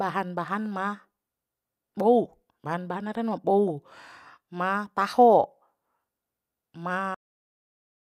bahan bahan ma bou bahan bahan na ren ma bou ma taho ma